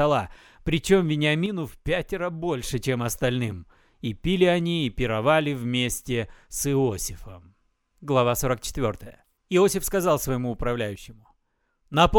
стола, причем Вениамину в пятеро больше, чем остальным и пили они и пировали вместе с Иосифом. Глава 44. Иосиф сказал своему управляющему, «Наполни